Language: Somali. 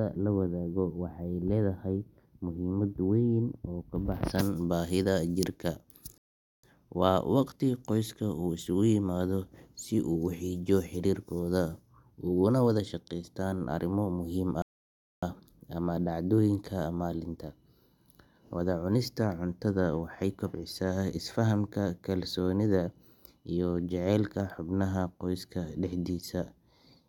la wadaago waxay leedahay muhiimad weyn oo ka baxsan baahida jirka. Waa waqti qoyska uu isugu yimaado si uu u xoojiyo xiriirkooda, ugana wada sheekeystaan arrimo muhiim ah ama dhacdooyinka maalinta. Wada cunista cuntada waxay kobcisaa isfahamka, kalsoonida, iyo jacaylka xubnaha qoyska dhexdiisa.